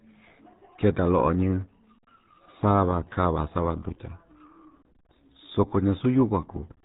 keta lo'o ñɨɨ sava kava sava ndutya soko ñasu yukuan kuu